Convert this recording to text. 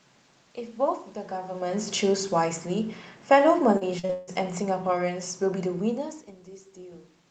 if both the governments choose wisely fellow Malaysians and Singaporeans will be the winners in this deal